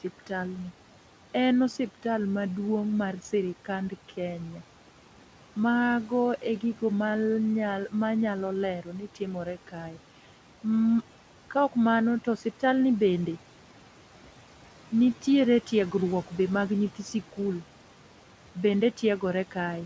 osiptalni. En osiptal maduong' mar sirikand Kenya ,mago e gigo manyalo lero ni timore kae. Ka ok mano, to osiptalni bende nitiere tiegruok be mag nyithi sikul, bende tiegore kae.